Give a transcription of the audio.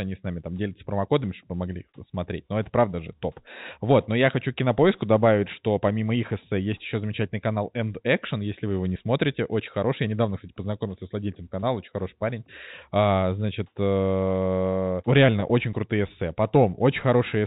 они с нами там делятся промокодами, чтобы мы могли их смотреть. Но это правда же топ. Вот, но я хочу к кинопоиску добавить, что помимо их эссе есть еще замечательный канал End Action, если вы его не смотрите, очень хороший. Я недавно, кстати, познакомился с владельцем канала, очень хороший парень. А, значит, э, реально очень крутые эссе. Потом очень хорошее